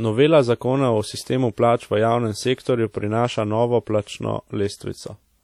Novela zakona o sistemu plač v javnem sektorju prinaša novo plačno lestvico.